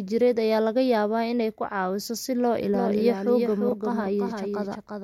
jireed ayaa laga yaabaa inay ku caawiso si loo ilaaliyo xoogga murqaha iyo shaqada.